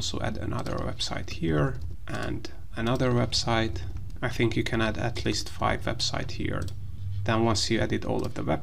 also add another website here and another website. I think you can add at least five websites here. Then once you edit all of the